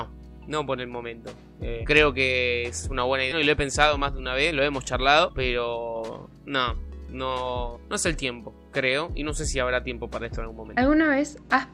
no por el momento. Eh, creo que es una buena idea Y lo he pensado más de una vez, lo hemos charlado, pero no, no, no es el tiempo, creo. Y no sé si habrá tiempo para esto en algún momento. ¿Alguna vez